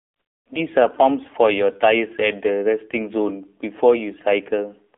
these are pumps for your tyres at the resting zone before you cycle